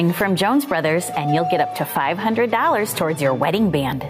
ring from Jones Brothers and you'll get up to $500 towards your wedding band.